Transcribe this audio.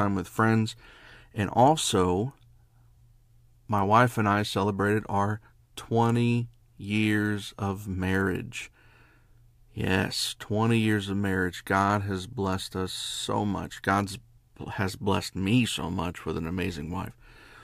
time with friends, and also, my wife and I celebrated our 20 years of marriage. Yes, 20 years of marriage. God has blessed us so much. God's has blessed me so much with an amazing wife.